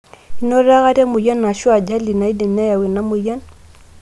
Inoto akata emoyian aashu ajali naidim neyawua ena moyian?